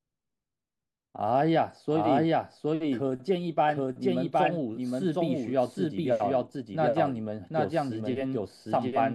哎呀，所以可见一斑，你们中午势必需要自己料理。那这样你们有时间上班